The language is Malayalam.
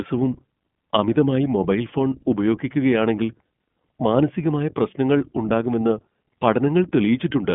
ദിവസവും അമിതമായി മൊബൈൽ ഫോൺ ഉപയോഗിക്കുകയാണെങ്കിൽ മാനസികമായ പ്രശ്നങ്ങൾ ഉണ്ടാകുമെന്ന് പഠനങ്ങൾ തെളിയിച്ചിട്ടുണ്ട്.